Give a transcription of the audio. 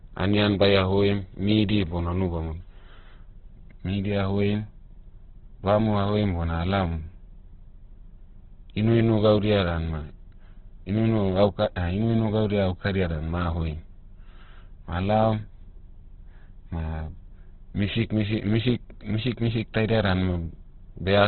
anian baia hoim. Midi bona unu bamon. Midi ahoim, vamu ahoim bona alaom, inuinu gaudia dan ma, inuinu auka- inuinu gaudia aukadia dan ma ahoim. Ma alao, ma, music- music- music- music music taidia danu, beh